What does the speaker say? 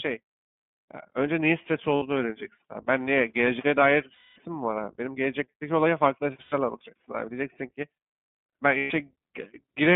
şey. ya önce niye stres olduğunu öğreneceksin. abi. Ben niye? Geleceğe dair stresim mi var abi? Benim gelecekteki olaya farklı açılarla bakacaksın abi. Diyeceksin ki ben işe gi-